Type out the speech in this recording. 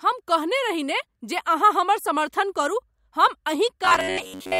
हम कहने रही ने जे अहाँ हमर समर्थन करू। हम अहीं क कारणेँ ई खेल